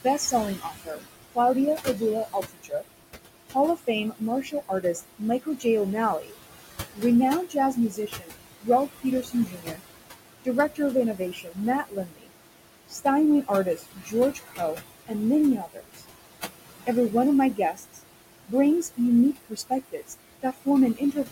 best-selling author Claudia Azula Altucher, Hall of Fame martial artist Michael J. O'Malley, renowned jazz musician Ralph Peterson Jr., Director of Innovation Matt Lindley, Steinway artist George Coe, and many others. Every one of my guests brings unique perspectives that form an interplay